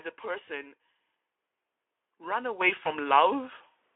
a person, run away from love.